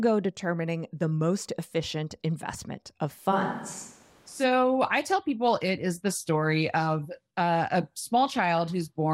determining the most efficient investment of funds. So I tell people it is the story of uh, a small child who's born